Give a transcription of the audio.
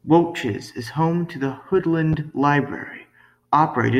Welches is home to the Hoodland library, operated